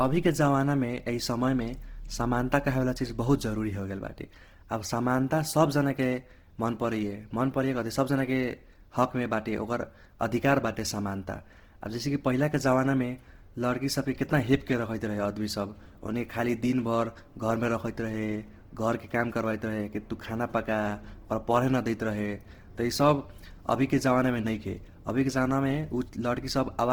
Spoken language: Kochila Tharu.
अभिके जवानामे आ इ समयमे समानता कहेवाला चिज बहुत जरूरी होगेल बाटे। आब समानता सब जानाके मन परैये मन परैये कथी सब जानाके हकमे बाटे ओकर अधिकार बाटे समानता। आब जैसे कि पहिलाके जवानामे लड़की सबके केतना हेपके रखैत रहे अदमी सब। ओकनीके खाली दिनभर घरमे रखैत रहे घरके काम कार्बाइत रहे कि तु खाना पाका । आ पढे न देइत रहे त इसब अभीके जावानामे नैखे। अभिके जावानामे उ लड़की सब